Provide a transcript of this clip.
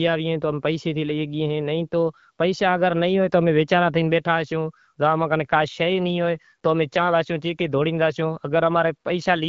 سے کہ پیشا اگر نہیں ہوئیں تو امیں ویچارا تھے بیٹھا ہوئیساں اماں کن کا شے نہیں ہوئے تو امیں چاں جائیسوں اگر امارے کن پیشا